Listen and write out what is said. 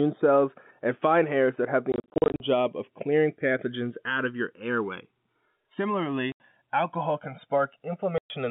cells and fine hairs that have the important job of clearing pathogens out of your airway. Similarly, alcohol can spark inflammation in